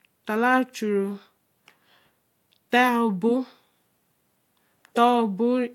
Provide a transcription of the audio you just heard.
haa lee a chuu haa obo ree